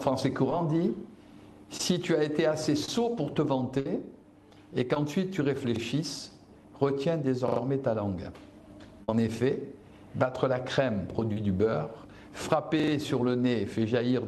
française courant dit Si tu as été assez sot pour te vanter et qu'ensuite tu réfléchisses, retiens désormais ta langue. En effet, battre la crème produit du beurre, frapper sur le nez fait jaillir